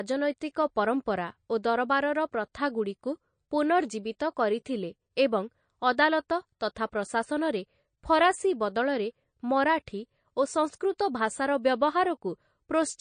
ରାଜନୈତିକ ପରମ୍ପରା ଓ ଦରବାରର ପ୍ରଥାଗୁଡ଼ିକୁ ପୁନର୍ଜୀବିତ କରିଥିଲେ ଏବଂ ଅଦାଲତ ତଥା ପ୍ରଶାସନରେ ଫରାସୀ ବଦଳରେ ମରାଠୀ ଓ ସଂସ୍କୃତ ଭାଷାର ବ୍ୟବହାରକୁ